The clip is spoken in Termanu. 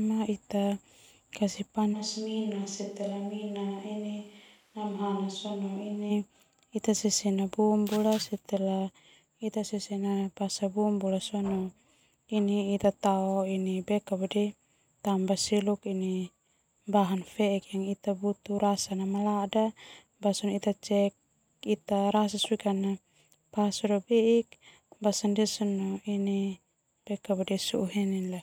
Kasih panas mina namahana sesena bumbu ita tao tambah bahan feek butuh rasa malada pas sona sou heni.